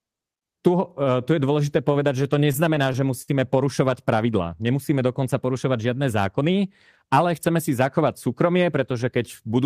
tu, e, tu je dôležité povedať, že to neznamená, že musíme porušovať pravidlá. Nemusíme dokonca porušovať žiadne zákony, ale chceme si zachovať súkromie, pretože keď v